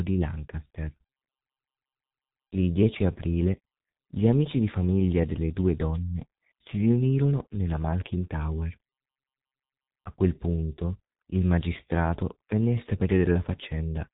di Lancaster. Il 10 aprile gli amici di famiglia delle due donne si riunirono nella Malkin Tower. A quel punto il magistrato venne a sapere della faccenda